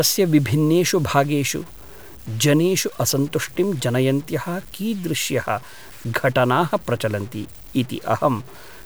विभिन्नेषु भागेषु, जनेषु असन्तुष्टिं जनयन्त्यः कीदृश्यः घटनाः प्रचलन्ति इति अहं